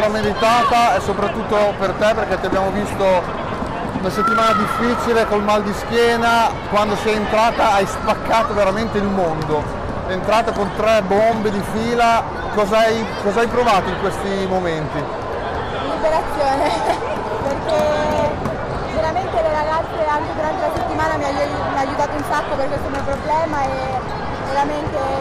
strameritata e soprattutto per te perché ti abbiamo visto una settimana difficile col mal di schiena, quando sei entrata hai spaccato veramente il mondo. È entrata con tre bombe di fila, cosa hai, cosa hai provato in questi momenti? Liberazione, perché veramente le ragazze anche durante la settimana mi hanno aiutato un sacco per questo mio problema e veramente